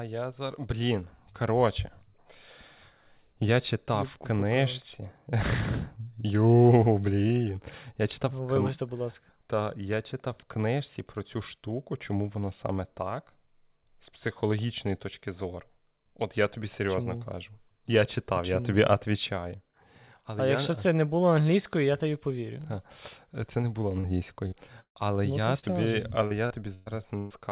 я зараз. Блін, коротше. Я читав в книжці. Йо, блін. Я читав в ну, Вибачте, будь ласка. Та я читав в книжці про цю штуку, чому воно саме так, з психологічної точки зору. От я тобі серйозно чому? кажу. Я читав, чому? я тобі відповідаю. Але а я... якщо це не було англійською, я тобі повірю. Це не було англійською. Але ну, я тобі але я тобі зараз не скажу.